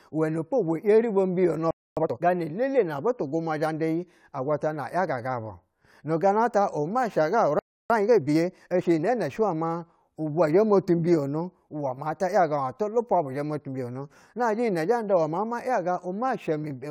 uwɛnapo ubwa yeri bo mbuiono butu gana lele na butu zhɛ nda yi, agwatana a yagaga bu. Nu gana ta umagha ga raiɧ ga biye isha iyi nɛɛnɛ ishɛ uwɛ ma ubwa zhɛ motu mbiyono hwɛ maa ta ‘yaga ahansa keni du kaa bizhɛ motu mbiyono. Nazhɛ iyi zhɛ nƌa uwɛ maa ma ‘yaga umiasha mi bɛ